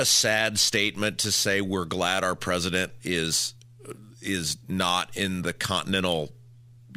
a sad statement to say we're glad our president is is not in the continental